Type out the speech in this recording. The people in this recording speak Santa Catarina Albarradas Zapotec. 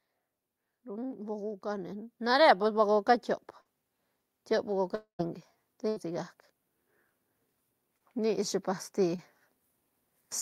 ruñ bagu cane na re pues ba gucane tiop- tiop guca dengue por sigac rnishi pasti